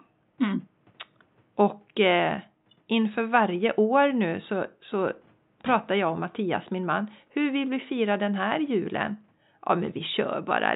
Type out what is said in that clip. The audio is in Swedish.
Mm. Och eh, inför varje år nu så, så pratar jag och Mattias, min man, hur vill vi fira den här julen? Ja, men vi kör bara